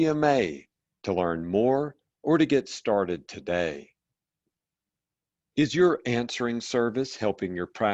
MGMA to learn more or to get started today. Is your answering service helping your